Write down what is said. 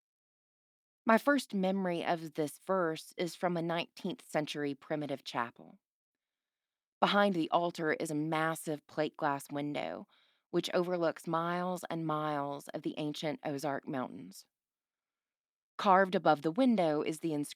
My first memory of this verse is from a 19th century primitive chapel. Behind the altar is a massive plate glass window which overlooks miles and miles of the ancient Ozark Mountains. Carved above the window is the